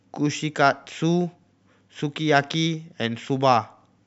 Kushikatsu Sukiyaki and Soba